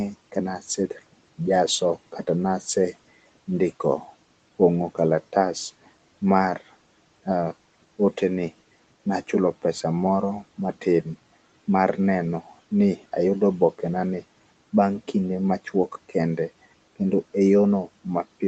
kanasejaso kata nasendiko, pong'o kalatas mar ote ni, nachulo pesa moro matin mar neno ni ayudoboke na ni bang' kinde machwok kende kendo e yono